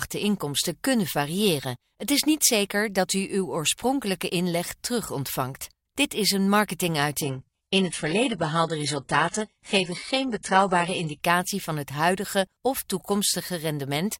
inkomsten kunnen variëren. Het is niet zeker dat u uw oorspronkelijke inleg terug ontvangt. Dit is een marketinguiting. In het verleden behaalde resultaten geven geen betrouwbare indicatie van het huidige of toekomstige rendement